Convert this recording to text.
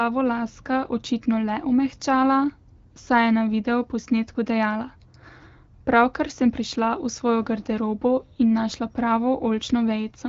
plavolaska očitno le omehčala, saj je na videoposnetku dejala: "Pravkar sem prišla v svojo garderobo in našla pravo oljčno vejico.